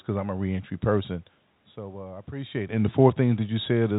because I'm a reentry person. So uh, I appreciate. It. And the four things that you said is